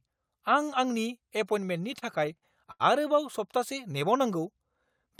आं आंनि एपइन्टमेन्टनि थाखाय आरोबाव सप्तासे नेबावनांगौ।